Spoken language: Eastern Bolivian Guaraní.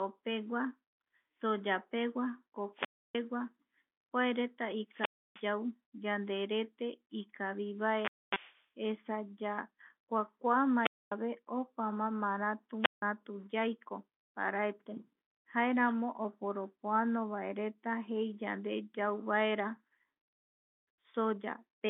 aropegua, soyapegua, cocopegua kua reta yau, yanderete ikavivaera esa ya, kuakuama yave opama, maratu ratu yaiko, paraete jaeramo oporopoano vaereta jei yande yau vaera, soyapegua